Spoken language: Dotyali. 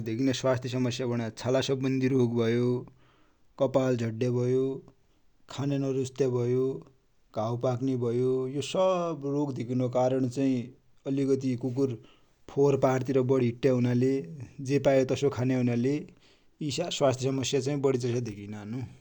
धेकिने स्वाथ्य समस्या भण्या छाला सम्भन्धि रोग भयो, कपाल झड्या भयो, खाना नरुच्या, घाउ पाक्ने भयो, यो सब रोग धेकिनुको कारण चाइ अलिकति कुकुर फोरफार तिर बडि हिट्या हुनाले, जे पायो तेइ खाने हुनाले इसा समस्या चाइ बडी धेकिनानु ।